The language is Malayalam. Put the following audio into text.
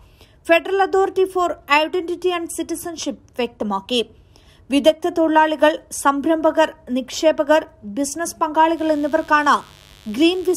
federal authority for identity and citizenship വ്യക്തമാക്കി വിദഗ്ധ തൊഴിലാളികൾ സംരംഭകർ നിക്ഷേപകർ ബിസിനസ് പങ്കാളികൾ എന്നിവർക്കാണ് ഗ്രീൻ വിസ